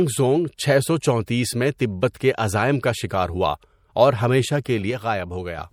Zhong چھ سوچونتیس میں تبت کے عزائم کا شکار ہوا اور ہمیشہ کے لیے غائب ہو گیا۔